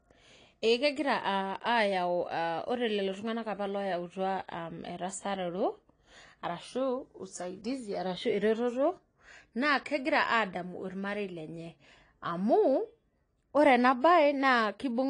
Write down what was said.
Ee kegira aa aayau aa ore lelo tung'anak apa loyautua aa erasaroto arashu usaidizi, arashu eretoto naa kegira aadamu ilrmarei lenye amu ore ena baye naa kibung'